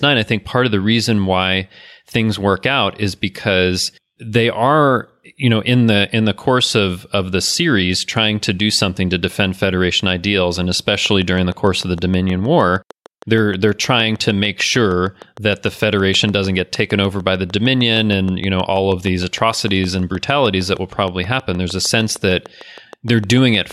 Nine, I think part of the reason why things work out is because they are you know in the in the course of of the series trying to do something to defend federation ideals and especially during the course of the dominion war they're they're trying to make sure that the federation doesn't get taken over by the dominion and you know all of these atrocities and brutalities that will probably happen there's a sense that they're doing it